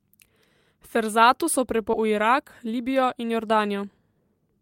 Ferzatu so prepovedali v Irak, Libijo in Jordanijo.